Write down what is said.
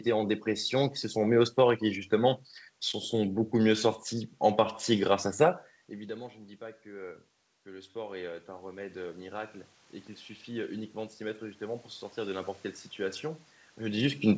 étaient en dépression, qui se sont mis au sport et qui justement s'en sont beaucoup mieux sortis en partie grâce à ça. Évidemment, je ne dis pas que euh, que le sport est euh, un remède euh, miracle et qu'il suffit euh, uniquement de s'y mettre justement pour se sortir de n'importe quelle situation. Je dis juste qu'une